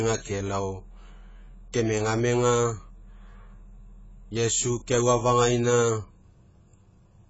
kelao, kemagmega iesu keauafagaina,